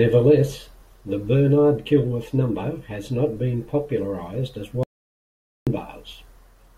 Nevertheless, the Bernard-Killworth number has not been popularized as Dunbar's.